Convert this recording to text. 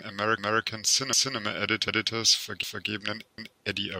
American Cinema Editors vergebenen Eddie